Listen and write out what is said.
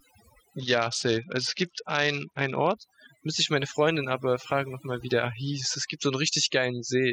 Ja, safe. Also es gibt ein, einen Ort, müsste ich meine Freundin aber fragen nochmal, wie der hieß. Es gibt so einen richtig geilen See.